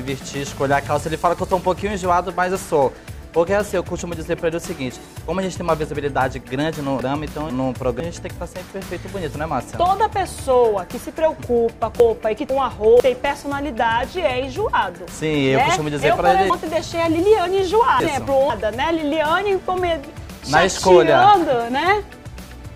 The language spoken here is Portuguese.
vestir, escolher a calça. Ele fala que eu tô um pouquinho enjoado, mas eu sou. Porque assim, eu costumo dizer para ele o seguinte, como a gente tem uma visibilidade grande no, no programa, então a gente tem que estar tá sempre perfeito e bonito, né, Márcia? Toda pessoa que se preocupa com a roupa e que tem personalidade é enjoado. Sim, eu né? costumo dizer para ele exemplo, isso. Eu, por exemplo, ontem deixei a Liliane enjoada, né? A Liliane comendo Na escolha. né?